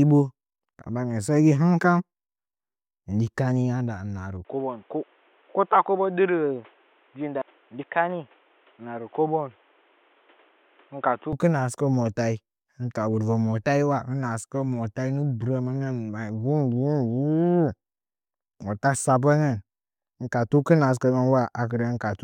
Masɚ gɨ hɨnkam ndikani ana rɚ kobon kota kobo ɗɨrɚ jin daɗi ndɨkani hɨna rɚ kobon hɨn ka tsɨbkin a sɨkɚ motai hɨnka wurvɚ motai wa nggɨ bɨrɚmɚɚn mai vung vung vug mata tsappɚnɚn akirɚ hɨn ka